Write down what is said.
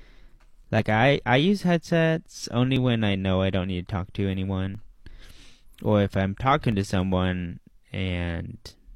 like I I use headsets only when I know I don't need to talk to anyone or if I'm talking to someone and